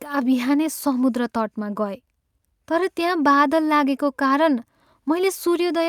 एकाबिहानै समुद्र तटमा गएँ, तर त्यहाँ बादल लागेको कारण मैले सूर्योदय